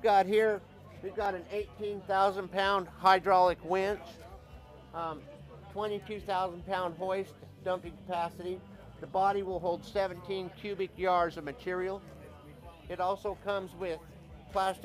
got here, we've got an 18,000 pound hydraulic winch, um, 22,000 pound hoist dumping capacity. The body will hold 17 cubic yards of material. It also comes with plastic